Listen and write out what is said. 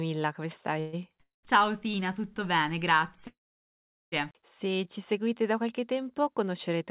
Camilla, come stai? Ciao Tina, tutto bene, grazie. Se ci seguite da qualche tempo conoscerete